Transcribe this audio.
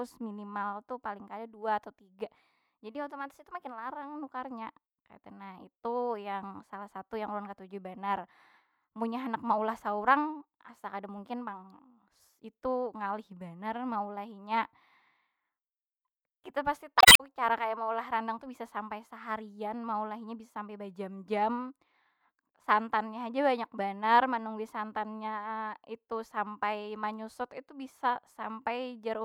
minimal tu paling kada dua atau tiga, jadi otomatis itu makin larang nukarnya, kaytu nah. Itu yang salah satu yang ulun katuju banar. Munnya handak maulah saurang, asa kada mungkin pang. Itu ngalih banar maulahinya. Kita pasti tahu cara kaya maulah rendang tu bisa sampai saharian maulahnya bisa sampai bajam- jam. Santanya haja banyak banar, manunggui santannya itu sampai manyusut itu bisa sampai, jar